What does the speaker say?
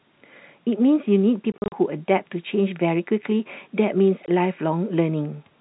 IT means you need people who adapt to change very quickly that means lifelong learning